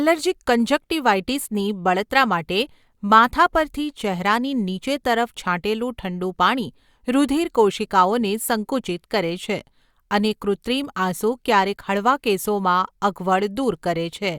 Allergic કંજક્ટીવાઈટીસની બળતરા માટે, માથા પરથી ચહેરાની નીચે તરફ છાંટેલું ઠંડું પાણી રુધિરકોશિકાઓને સંકુચિત કરે છે અને કૃત્રિમ આંસુ ક્યારેક હળવા કેસોમાં અગવડ દૂર કરે છે.